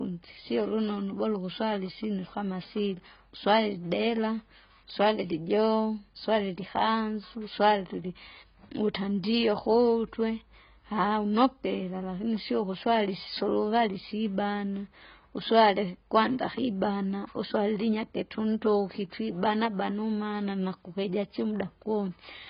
sio lunonu bora ukuswari sinu kama sila, kuswali lidera, kuswari lijoho, kuswari likanzu, uswari lili, utandio kuutwe aaha! unokira lakini sio ukuswari isisuluvari siibana. Uswarili kwanda kibana, uswarili inyake tuntuki twibana bana umana nakukija chumda kune,